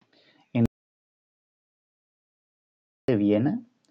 En de Viena